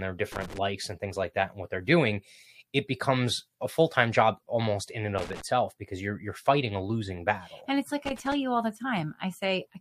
their different likes and things like that and what they're doing it becomes a full-time job almost in and of itself because you're you're fighting a losing battle and it's like i tell you all the time i say i